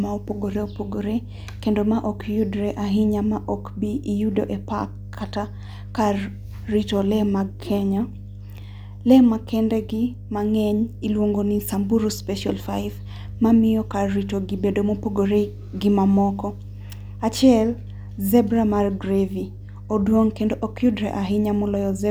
ma opogore opogore kendo ma ok yudre ahinya ma ok ibi yudo e park kata kar rito lee mag Kenya. Lee makendegi mang'eny iluongoni samburu special five mamiyo kar ritogi bedo mopogore gi mamoko. Achiel Zebra mar grevy oduong' kendo ok yudre ahinya moloyo